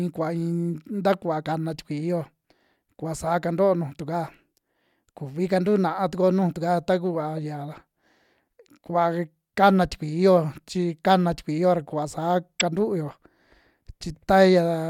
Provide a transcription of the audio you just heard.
kuva iin nta kuva kana tikuiyo, kuva saa kantu'o nuju tu kaa, kuvi kantuu na'a tukuo nuju tu kaa takuva ya, kuva kan tikuiyo chi kana tikuiyo ra kuva saa kantuyo chi taya